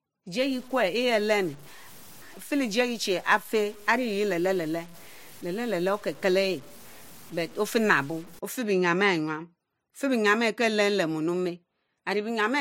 yeyie alenne afeleejie ayieafe aririi le-lee-le-lee, le-lee-le okekel aééh but efienabo ofebinyam aré nyam efebiyam aré kéé alennu le mom le-ome aré binyam